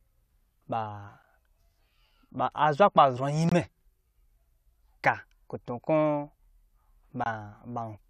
mɛ ka kɔ ba